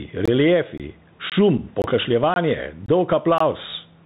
reliefi, šum, pokašljevanje, dolg aplavz.